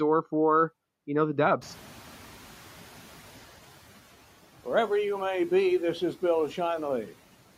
store for you know the Dubs. Wherever you may be, this is Bill Shinley.